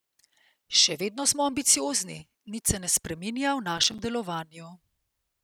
Še vedno smo ambiciozni, nič se ne spreminja v našem delovanju.